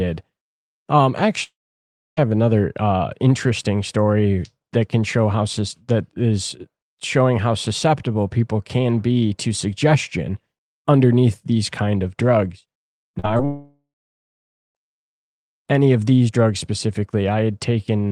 did. Um, actually, have another uh, interesting story that can show how sus- that is showing how susceptible people can be to suggestion underneath these kind of drugs. Now, I any of these drugs specifically. I had taken